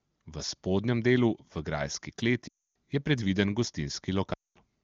V spodnjem delu, v grajski kleti, je predviden gostinski lokal.